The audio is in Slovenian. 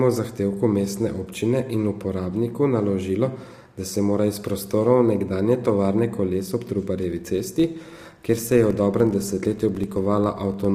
zahtevku mestne občine in uporabniku naložilo, da se mora iz prostorov nekdanje tovarne koles ob Trubarjevi cesti, kjer se je v dobrem desetletju oblikovala